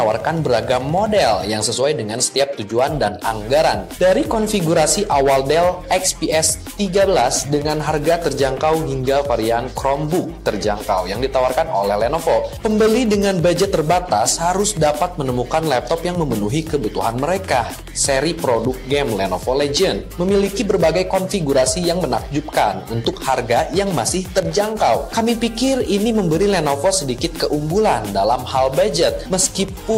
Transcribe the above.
menawarkan beragam model yang sesuai dengan setiap tujuan dan anggaran. Dari konfigurasi awal Dell XPS 13 dengan harga terjangkau hingga varian Chromebook terjangkau yang ditawarkan oleh Lenovo, pembeli dengan budget terbatas harus dapat menemukan laptop yang memenuhi kebutuhan mereka. Seri produk game Lenovo Legend memiliki berbagai konfigurasi yang menakjubkan untuk untuk harga yang masih terjangkau. Kami pikir ini memberi Lenovo sedikit keunggulan dalam hal budget, meskipun